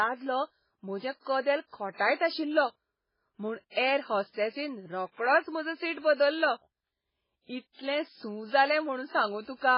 दादलो म्हजें कदेल खोंटायत आशिल्लो म्हूण ऍर होस्टेसीन रोकडोच म्हाजो सीट बदल्लो. इतलें सू जालें म्हूण सांगू तुका.